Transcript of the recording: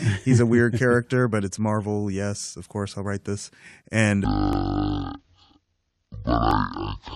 He's a weird character, but it's Marvel. Yes, of course, I'll write this. And uh, but I, I, kind